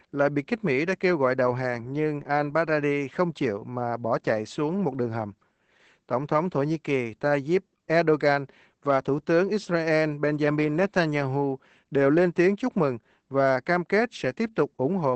lời biệt kích Mỹ đã kêu gọi đầu hàng nhưng al-Baghdadi không chịu mà bỏ chạy xuống một đường hầm. Tổng thống Thổ Nhĩ Kỳ Tayyip Erdogan và Thủ tướng Israel Benjamin Netanyahu đều lên tiếng chúc mừng và cam kết sẽ tiếp tục ủng hộ